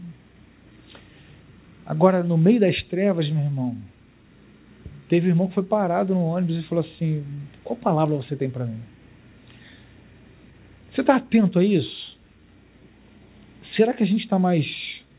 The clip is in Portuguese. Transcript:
Agora, no meio das trevas, meu irmão, teve um irmão que foi parado no ônibus e falou assim: Qual palavra você tem para mim? Você está atento a isso? Será que a gente está mais